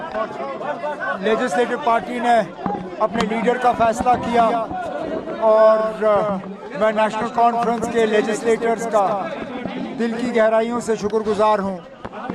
legislative party ने अपने leader का फैसला किया और मैं नेशनल कॉन्फ्रेंस के लेजिस्लेटर्स का दिल की गहराइयों से शुक्रगुजार हूं